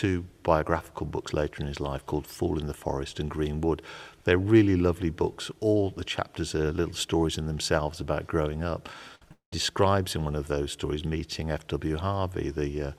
two biographical books later in his life called Fool in the Forest and Green Wood. They're really lovely books. All the chapters are little stories in themselves about growing up. describes in one of those stories meeting F.W. Harvey, the, uh,